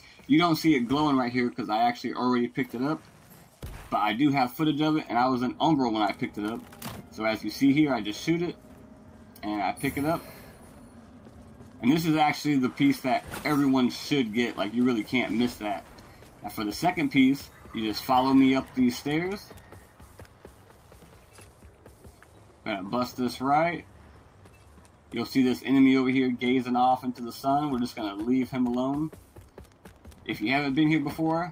You don't see it glowing right here because I actually already picked it up, but I do have footage of it, and I was in umbral when I picked it up. So as you see here, I just shoot it, and I pick it up. And this is actually the piece that everyone should get, like you really can't miss that. Now for the second piece, you just follow me up these stairs. Gonna bust this right. You'll see this enemy over here gazing off into the sun. We're just going to leave him alone. If you haven't been here before